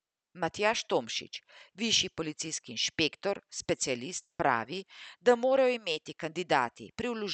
Matjaž Tomšič, višji policijski inšpektor specialist, pravi, da morajo imeti kandidati pri